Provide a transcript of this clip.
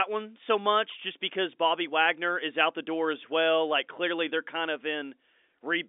one so much just because Bobby Wagner is out the door as well. Like clearly they're kind of in rebuild